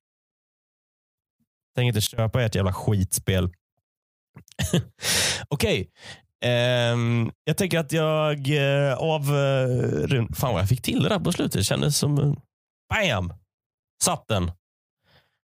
Tänker inte köpa ett jävla skitspel. Okej. Um, jag tänker att jag uh, av... Uh, fan vad jag fick till det där på slutet. Det kändes som... Uh, bam! Satt den.